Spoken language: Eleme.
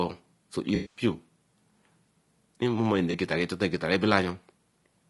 bo so eerompio ria mome nee geta rah bella yo.